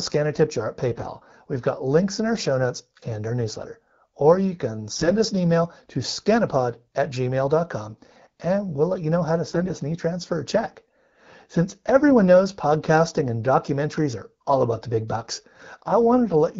Skaana tip jar at PayPal. We've got links in our show notes and our newsletter. Or you can send us an email to scannapod at gmail.com and we'll let you know how to send us an e transfer check. Since everyone knows podcasting and documentaries are all about the big bucks, I wanted to let